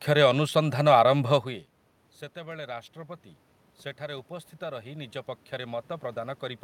କକ୍ଷରେ ଅନୁସଂଧାନ ଆରମ୍ଭ ହୁଏ ସେତେବେଳେ ରାଷ୍ଟ୍ରପତି ସେଠାରେ ଉପସ୍ଥିତ ରହି ନିଜ ପକ୍ଷରେ ମତ ପ୍ରଦାନ କରିପାରିବେ ।